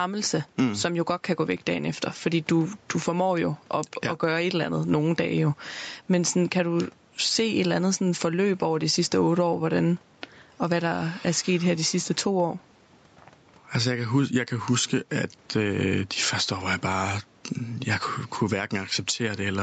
lammelse, mm. som jo godt kan gå væk dagen efter, fordi du, du formår jo at, ja. at gøre et eller andet nogle dage jo. Men sådan, kan du se et eller andet sådan forløb over de sidste otte år, hvordan, og hvad der er sket her de sidste to år? Altså, jeg kan, hus- jeg kan huske, at øh, de første år var jeg bare jeg kunne hverken acceptere det, eller